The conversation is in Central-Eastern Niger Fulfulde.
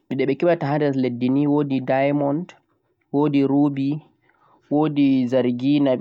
nii ɗeɓe heɓata ha lesdi wodi diamond, rubii, wodi